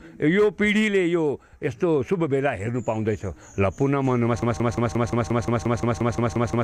यो पिँढीले यो यस्तो शुभ बेला हेर्नु पाउँदैछौँ ल पुनः म नमस्कार